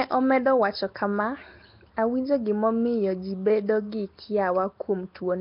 omedo wacho kama: ''Awinjo gimomiyo ji bedo gi kiawa kuom tuo